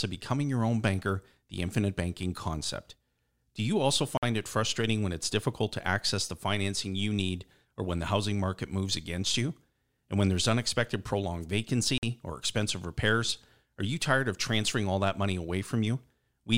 of becoming your own banker, the infinite banking concept. Do you also find it frustrating when it's difficult to access the financing you need or when the housing market moves against you? And when there's unexpected prolonged vacancy or expensive repairs, are you tired of transferring all that money away from you? We